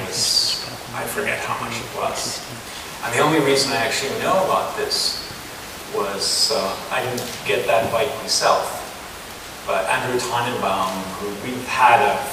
was, I forget how much it was. And the only reason I actually know about this was uh, I didn't get that Byte myself but Andrew Tanenbaum, who we've had a